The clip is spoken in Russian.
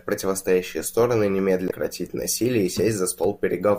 противостоящие стороны немедленно прекратить насилие и сесть за стол переговоров.